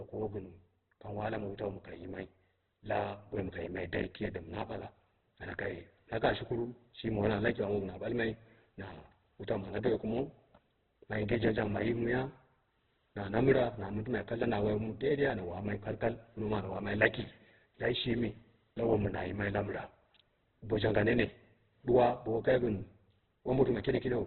kowo gɨn kang wa ala ma wutau mi kai yimai la boim mɨ kai yima i dai kii yanda mɨ na bala ana kai la kashukara shimi wona lakiu amma wom na ɓalmai na wutan ma ana dwai kumo, ma yinge jangjang ma yɨk ma mɨya na la mɨra na mɨtimai kalla na wai mi daidai mɨ ana wamai kalkal gɨn wom ana wamai laki dai shimi la wom na yima la mira bo jangga nene ɗuwa, bo woi kai gɨn wombotuma kide kɨɗeu